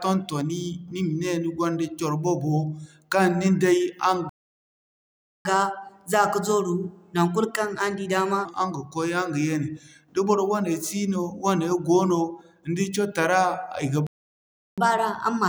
ton-toni i ma ne ni gonda coro boobo kaŋ nin day aran ga za ka zooru nankul kaŋ aran di dama aran ga koy aran ga ye ne. Da bor wane sino, wane goono ni di coro'tara i ga baara aran ma